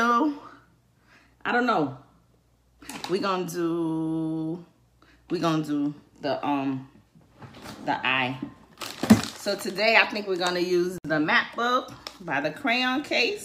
do, I don't know. We're gonna do, we're gonna do the, um, the eye so today I think we're going to use the map book by the Crayon Case.